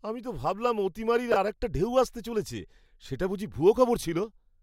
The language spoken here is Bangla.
আমি তো ভাবলাম অতিমারীর আরেকটা ঢেউ আসতে চলেছে! সেটা বুঝি ভুয়ো খবর ছিল?